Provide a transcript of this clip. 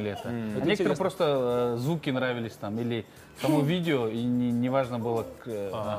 это. Mm. это а некоторым просто э, звуки нравились там, или само видео, и неважно не было, к, э, ага